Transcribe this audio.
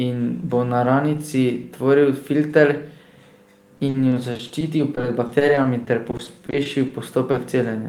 in bo na ranici tvoril filter in jo zaščitil pred bakterijami ter pospešil postopek celjenja.